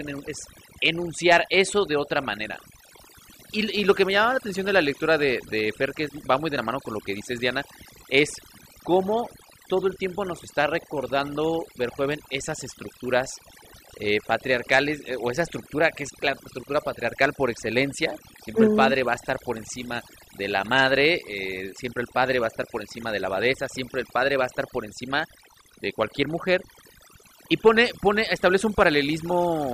enunciar eso de otra manera, ¿no? Y, lo que me llama la atención de la lectura de, Fer, que va muy de la mano con lo que dices, Diana, es cómo todo el tiempo nos está recordando Verjueven esas estructuras eh, patriarcales, eh, o esa estructura que es la estructura patriarcal por excelencia, que siempre el padre va a estar por encima de la madre, eh, siempre el padre va a estar por encima de la abadesa, siempre el padre va a estar por encima de cualquier mujer. Y pone, pone, establece un paralelismo,